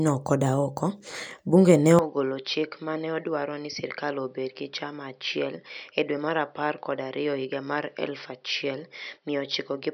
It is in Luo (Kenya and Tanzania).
koda oko, bunge ne ogolo chik ma ne dwaro ni sirkal obed gi chama achiel e dwe mar apar kod ariyo higa 1991.